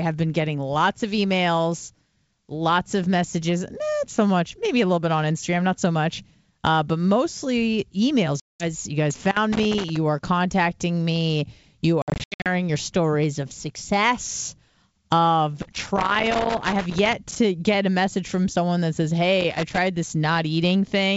have been getting lots of emails, lots of messages. Not so much, maybe a little bit on Instagram, not so much. Uh, but mostly emails. guys, you guys found me. You are contacting me. You are sharing your stories of success of trial. I have yet to get a message from someone that says, "Hey, I tried this not eating thing